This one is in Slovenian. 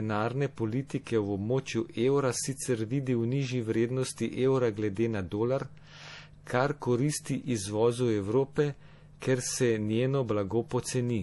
denarne politike v območju evra sicer vidi v nižji vrednosti evra glede na dolar, kar koristi izvozu Evrope, ker se njeno blago poceni.